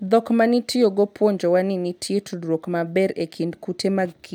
Dhok ma nitiyogo puonjowa ni nitie tudruok maber e kind kute mag